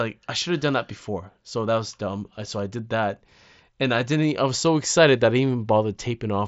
like, I should have done that before. So that was dumb. so I did that, and I didn't. I was so excited that I didn't even bother taping off